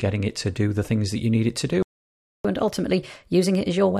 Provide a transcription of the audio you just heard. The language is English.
getting it to do the things that you need it to do and ultimately using it as your way